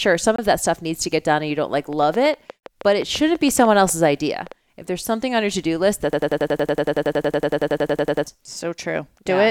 sure, some of that stuff needs to get done and you don't like love it, but it shouldn't be someone else's idea. If there's something on your to do list that's So true. Do yeah.